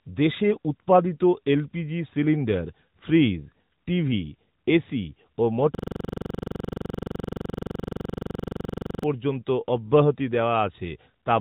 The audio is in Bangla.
দেশে উৎপাদিত LPG cylinder, fridge, TV, AC ও পর্যন্ত অব্যাহতি দেয়া আছে, তা